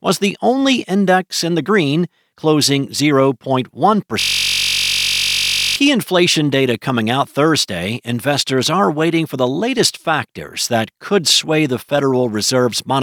was the only index in the green, closing 0.1% key inflation data coming out Thursday, investors are waiting for the latest factors that could sway the Federal Reserve's